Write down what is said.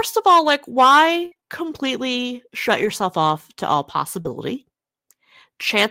first of all, like why completely shut yourself off to all possibility? Chances